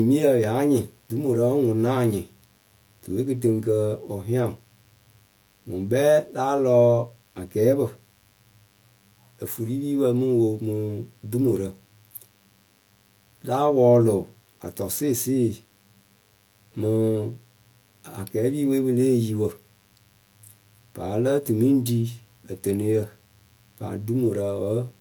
enimiyǝ yáa nyɩŋ, dumurǝǝ ŋwʊ náa nyɩŋ tuwe kɨtɨŋkǝǝ wɨ hiaŋ ŋwɨ Ŋwʊ ŋkpɛ láa lɔɔ akɛɛpǝ ofuripiipǝ mɨ ŋ wo mɨ dumurǝ Láa pɔɔlʊ atɔsɩɩsɩɩɩ, mɨ akɛɛpipǝ we pɨ lée yi wǝ Paa lǝ́ǝ tɨ mɨ ŋ ri ǝtɨnɨyǝ, paa dumurǝ wǝ́